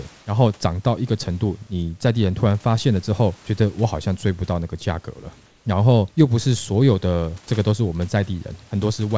然后涨到一个程度，你在地人突然发现了之后，觉得我好像追不到那个价格了。然后又不是所有的这个都是我们在地人，很多是外